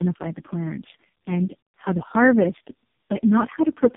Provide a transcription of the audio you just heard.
identify the plant and how to harvest, but not how to prepare